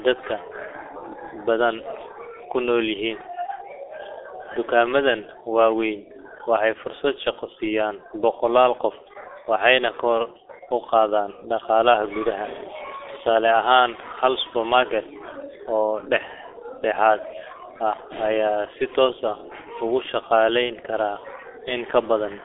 dadka badani ku nool yihiin. Dukaamadan waaweyn waxay fursad shaqo siiyaan boqolaal qof, waxayna kor u qaadaan dhaqaalaha gudaha. Tusaale ahaan, hal supermarket oo dhexdhexaad ah ayaa si toos ah ugu shaqaaleyn kara in ka badan